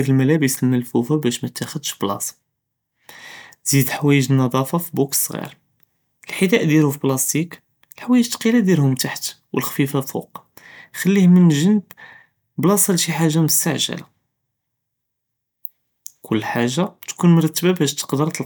אלמלאבּס למלְפוּפה בא מתאחְדש בּלָאס, זיד חוואיג נְדָאפה פבוקס סְע׳יר, אלחדּא דירו פבּלָאסְטיק, חוואיג תְקִילָה דירְהום לתחת ולכְּפִיפָה ללפוק, כליהום בבְּז'ם בּלָאסָה לְשי חאגָה מסתַעְ'לָה, כל חאגָה תְּכוּן מִנוּ תְּקדַר